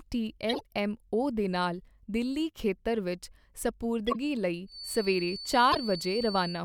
MT LMO ਦੇ ਨਾਲ ਦਿੱਲੀ ਖੇਤਰ ਵਿੱਚ ਸਪੁਰਦਗੀ ਲਈ ਸਵੇਰੇ ਚਾਰ ਵਜੇ ਰਵਾਨਾ